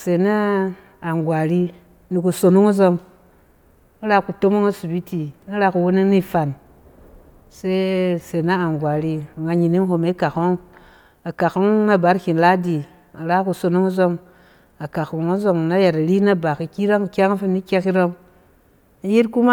se na angwari ni kusonong azong. Ara kutomong asibiti, ara kuweneng nifan se ase na angwari a ngannyining ho e kak ↄng. Allak ↄng na barkin ladi a ra kusonong a zↄng. akak ↄng azↄng na yɛt ari na bak iyit ↄng kyɛng ↄng fin di kyɛk yit ↄng. Iyit kuma,